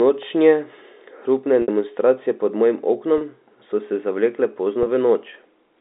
Sinočnje hrupne demonstracije pod mojim oknom so se zavlekle pozno v noč.